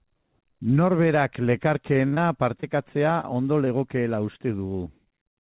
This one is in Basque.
Norberak lekarkeena partekatzea ondo legokeela uste dugu.